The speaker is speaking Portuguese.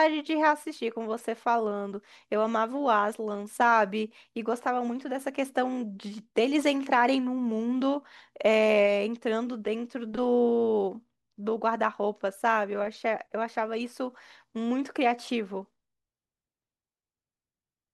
vontade de reassistir com você falando. Eu amava o Aslan, sabe? E gostava muito dessa questão de deles entrarem num mundo, é, entrando dentro do, do guarda-roupa, sabe? Eu achava, eu achava isso muito criativo.